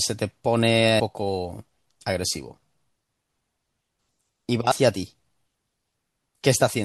se te pone poco agresivo y va, hacia ti. ¿Qué está